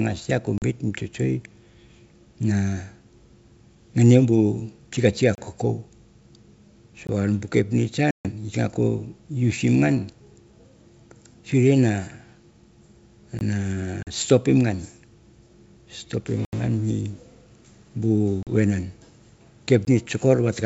ngas bit mi kukeiw, ene bu kik akokow, en bu kapnitch en git ko usim vosen wa stopim ngan, stopim ngan mi kapnitch kakor ge ta